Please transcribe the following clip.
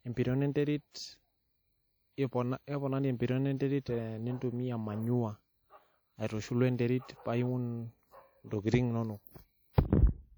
empiron enterit keponari empiron enterit keponari tenintumia manure paa aiun ntokitin inonok.